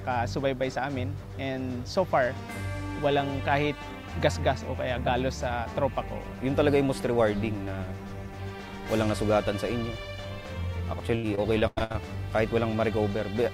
nakasubaybay sa amin. And so far, walang kahit gasgas -gas o kaya galos sa tropa ko. Yun talaga yung most rewarding na walang nasugatan sa inyo. Actually, okay lang na kahit walang ma-recover.